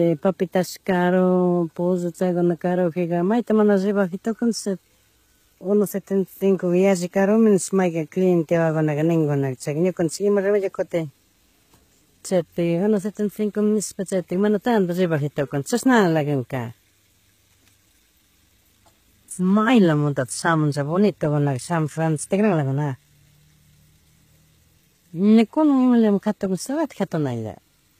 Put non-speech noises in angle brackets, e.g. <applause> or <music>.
papitash karu <hesitation> pollo chaykuna karugajika mayta mana rebajaitucunchik uno setenta y cinco, yalli karumi nish mayjinka cliente wawakunaka nenkunaka. Ñukanchik ima ruranchik kutin <noise> chayti uno setenta y cinco mi nishpa chaytik mana tanto rebajaytukunchik chashnalakaka. <noise> Maylamantatish <hesitation> samuncha bonitokunaka, shamush randish, tikranlakunaka <noise> ne kunan imalayami katugunsatik jatunaka